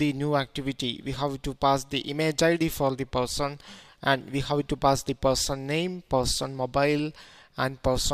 the new activity we have to pass the image id for the person and we have to pass the person name person mobile and person